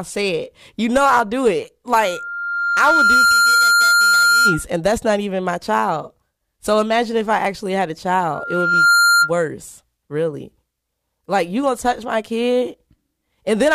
say it. You know I'll do it. Like, I will do some shit like that for my niece, and that's not even my child. So imagine if I actually had a child, it would be worse, really. Like, you gonna touch my kid? And then